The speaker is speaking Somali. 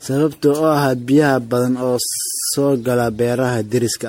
Sababta oo ah biyo badan oo soo gala beeraha deriska